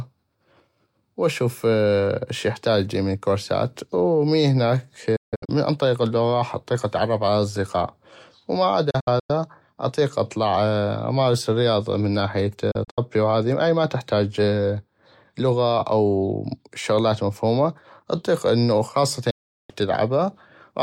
واشوف اش يحتاجلي كورسات ومن هناك عن طريق اللغة راح اتعرف على اصدقاءوما عدا هذا اطيق اطلع امارس الرياضة من ناحية طبي وهذي ما تحتاج لغة او شغلات مفهومة اطيق انو خاصة تلعبا